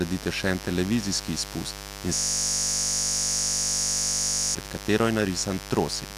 naredite še en televizijski izpust in pred katero je narisan trosed.